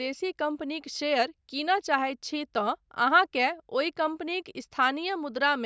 विदेशी कम्पनीक शेयर कीनय चाहैत छी, तँ अहाँकेँ ओहि कम्पनीक स्थानीय मुद्रामे